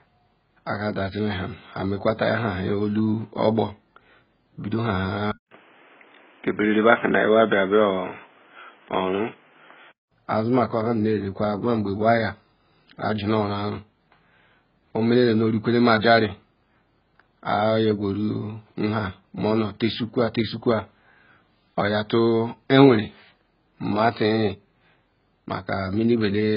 he ya dasiri ham amenka obopo budu ha ki berera ba ki nu iha wa bia renu ha si maku ham neleka egwgbe wire aji na reun emela orekulem ajiri ihia guru ha molenu tausigua taisigua oruatu awenera madi maka mini bele